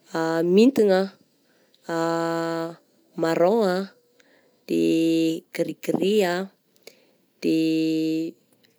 mintigna, marôgna ah, de gris-gris ah, de